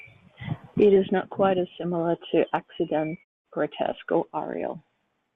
It is not quite as similar to Akzidenz Grotesk or Arial.